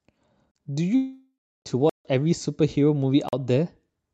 do you to watch every superhero movie out there